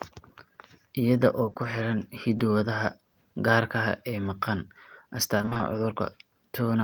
Iyada oo ku xidhan hiddo-wadaha gaarka ah ee maqan, astaamaha cudurka Turner